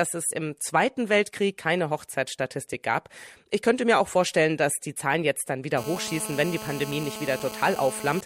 dass es im Zweiten Weltkrieg keine Hochzeitsstatistik gab. Ich könnte mir auch vorstellen, dass die Zahlen jetzt dann wieder hochschießen, wenn die Pandemie nicht wieder total aufflammt,